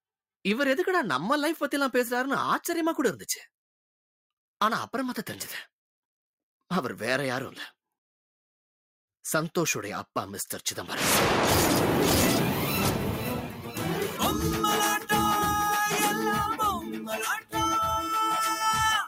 இவர் எதுக்குடா நம்ம லைஃப் பத்தி எல்லாம் பேசுறாருன்னு ஆச்சரியமா கூட இருந்துச்சு ஆனா அப்புறமா தான் தெரிஞ்சது அவர் வேற யாரும் இல்ல சந்தோஷுடைய அப்பா மிஸ்டர் சிதம்பரம்